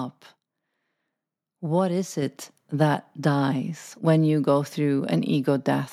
up. What is it that dies when you go through an ego death